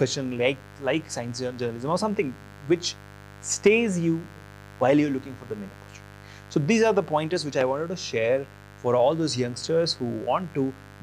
profession like, like science and journalism or something which stays you while you're looking for the main opportunity. So these are the pointers which I wanted to share for all those youngsters who want to